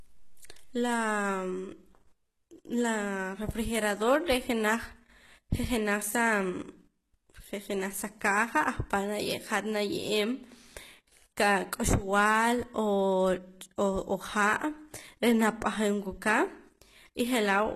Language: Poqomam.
Laa laa refrigerador re' jenaj je' jenaj saa je' jenaj sa caja ahpa' hat naye'eem kak'uxb'aal oo o ha' reh nap'ajanwa ka y je'laa